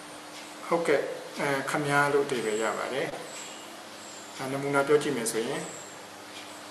ဟုတ်ကဲ့အဲခမားလို့အတိပ္ပယ်ရပါတယ်ဒါနမူနာပြောကြည့်မယ်ဆိုရင်